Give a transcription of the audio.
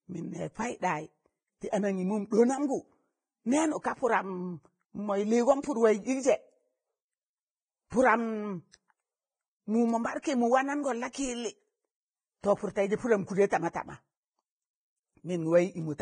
mịn nẹg payịnɗayị tị anangịmụm ɗọọnọmgụ, nẹnụ ga pụdam mọị lịịgọm pụrụ waịz ịk zẹ, pụdam mụ mọ mad kịmụ wanangọn la kị yịllị to pụt taịzẹ pụdam kụdẹ tama tama mịn waị ịmụ